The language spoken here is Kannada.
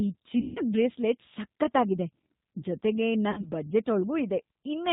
ಈ ಚಿನ್ನದ್ ಬ್ರೇಸ್ಲೆಟ್ ಸಖತ್ತಾಗಿದೆ, ಜೊತೆಗೆ ನನ್ ಬಜೆಟ್ಟೊಳ್ಗೂ ಇದೆ, ಇನ್ನೇನ್‌